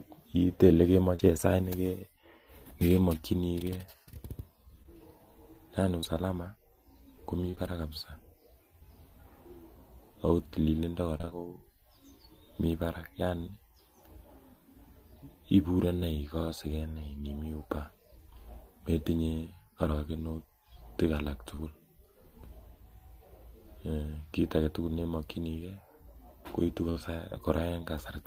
iite ole kemache en sait ne kemakchinigei, yani usalama ko mi parak kapsa ako tililindo komi parak yani ipure ne ikase ke ne imi Uber metinye arokenutik alak tugul. Kiit age tugul ne imakchinigei koitu kora en kasarta